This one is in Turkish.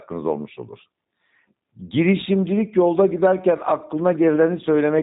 katkınız olmuş olur. Girişimcilik yolda giderken aklına geleni söylemek